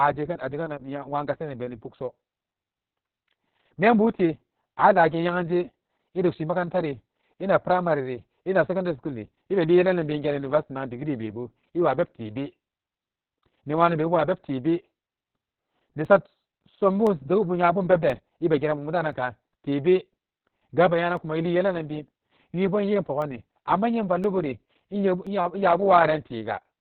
aje-aje-ganan nya wagasanan abeni pukso membute lage nye'anje edukshi makaranta ri inak primary ri inak secondary school ri ebeli yelenanbin gerani university nagan degree bebo ewabebtebe newananbebu wa bebtebe ne sat sambun jegebun nyabun bebden ebegeran bumbudanunkan tebe ka ibenyanagan ikuma li yelananbin wii be inye inpogani amma innye in valliburi e- e- e- yekbu innyabuwaa warantega